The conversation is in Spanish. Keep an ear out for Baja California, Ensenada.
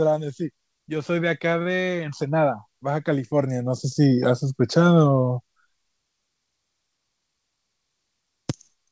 grande, sí. Yo soy de acá de Ensenada, Baja California. No sé si has escuchado.